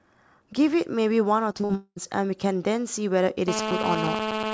give it maybe one or two months and we can then see whether it is good or not